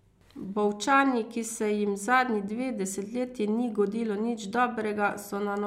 Bovčani, ki se jim zadnji dve desetletji ni godilo nič dobrega, so na